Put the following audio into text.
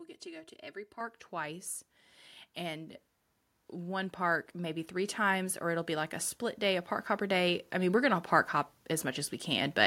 get to go to every park twice and one park maybe three times, or it'll be like a split day, a park hopper day. I mean, we're going to park hop as much as we can, but